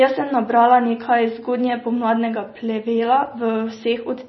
Jaz sem nabrala nekaj zgodnjepomladnega plevela v vseh